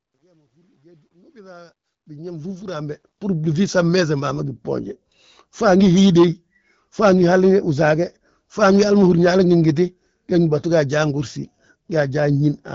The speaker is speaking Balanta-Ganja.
ugee ma húr, ndu ubiiŧa, biñaŋ nfúfuri hambe, bbúru blúŧi san mmeesen baa ma gí boonje fo angí hii déeyi, fo angí hali usaage, fo angí hali ma húri yaa fo angi hali gingiti; Ge gdúbatu ge ajaa ngorsi, ge ajaa nñín